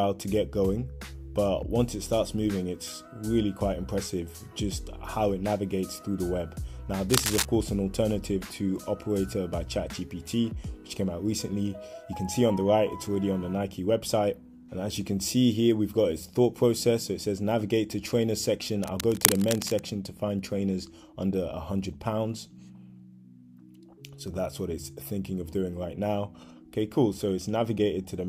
while to get going, but once it starts moving, it's really quite impressive just how it navigates through the web. Now, this is of course an alternative to Operator by ChatGPT, which came out recently. You can see on the right, it's already on the Nike website. And as you can see here, we've got its thought process. So it says navigate to trainer section. I'll go to the men's section to find trainers under a hundred pounds. So that's what it's thinking of doing right now. Okay, cool. So it's navigated to the